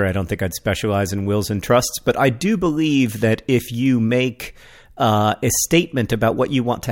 I don't think I'd specialize in wills and trusts. But I do believe that if you make uh, a statement about what you want to